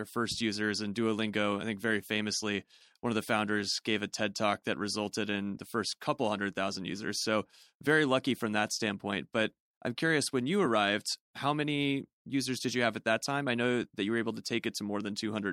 first users. And Duolingo, I think very famously, one of the founders gave a TED talk that resulted in the first couple hundred thousand users. So very lucky from that standpoint. But I'm curious when you arrived, how many users did you have at that time? I know that you were able to take it to more than 200